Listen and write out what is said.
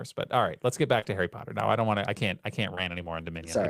worse. But all right, let's get back to Harry Potter. Now I don't want to. I can't. I can't rant anymore on Dominion. Sorry,